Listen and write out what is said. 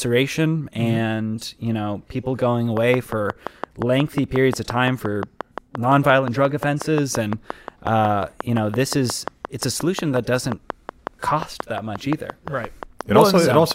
incarceration mm-hmm. and you know people going away for lengthy periods of time for nonviolent drug offenses, and uh, you know this is it's a solution that doesn't cost that much either. Right. It well, also it also